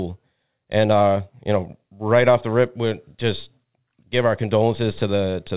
And uh, you know, right off the rip, we just give our condolences to the to